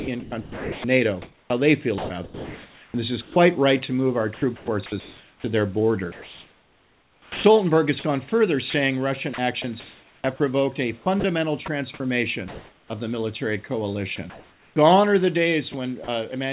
countries in NATO, how they feel about things. And this is quite right to move our troop forces to their borders. Stoltenberg has gone further, saying Russian actions have provoked a fundamental transformation of the military coalition. Gone are the days when uh, Emmanuel